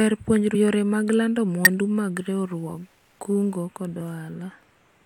ber puonjruok yore mag lando mwandu mag riwruog kungo kod hola